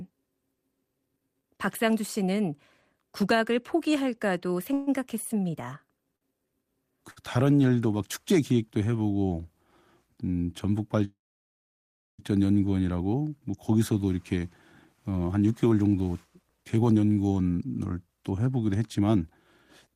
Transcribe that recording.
박상주 씨는 국악을 포기할까도 생각했습니다. 그 다른 일도 막 축제 기획도 해보고 음, 전북발전연구원이라고 뭐 거기서도 이렇게 어, 한 6개월 정도 개관 연구원을 또 해보기도 했지만